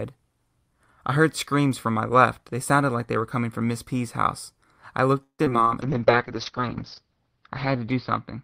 I heard screams from my left. They sounded like they were coming from Miss P's house. I looked at Mom and then back at the screams. I had to do something.